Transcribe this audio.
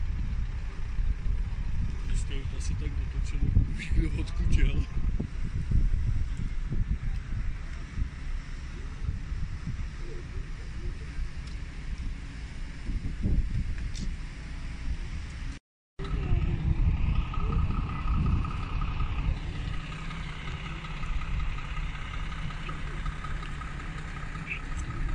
Dneska prostě už asi tak netočil, bych odkutěl.